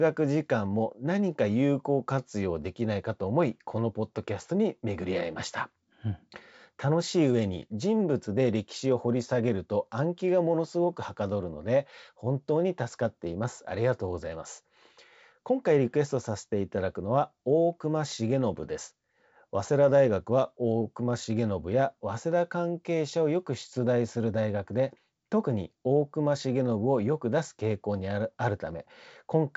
学時間も何か有効活用できないかと思い、このポッドキャストに巡り合いました。うん、楽しい上に人物で歴史を掘り下げると暗記がものすごくはかどるので、本当に助かっています。ありがとうございます。今回リクエストさせていただくのは大隈重信です。早稲田大学は大隈重信や早稲田関係者をよく出題する大学で特に大隈重信をよく出す傾向にあるあるため今